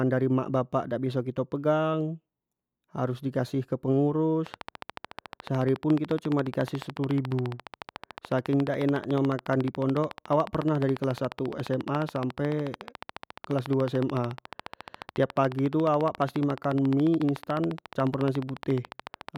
dari emak bapak dak biso kito pegang, harus di kasih ke pengurus, sehari pun kito cuma di kasih sepuluh ribu, saking dak enak nyo makan di pondok awak pernah dari kelas satu SMA sampe kelas duo SMA tiap pagi tu awak pasti makan mie instan campur nasi putih